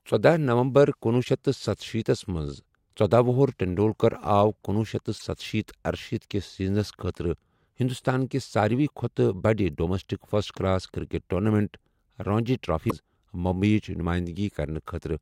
ژۄدہَ November کنُۄہُ شیتھ تہٕ ستشیٖتھ تھس منٛز، ژۄدہَ وُہُر ٹنڈولکر آو کُنوہ شیتھ تہٕ ستشیٖتھ ارشیٖتھ کِس سیزنس خٲطرٕ ہندوستان کہ ساری کھوتہٕ بڑٕ domestic first class cricket tournament Ranji trophy منٛز بمبئیٕچ نُماینٛدٕگی کَرنہٕ خٲطرٕ